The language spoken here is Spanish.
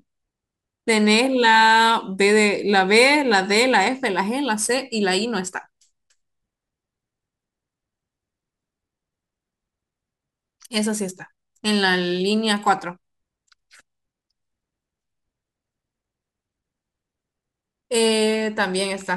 Tenés la B de, la B, la D, la F, la G, la C y la I no está. Esa sí está. En la línea cuatro Eh, también está.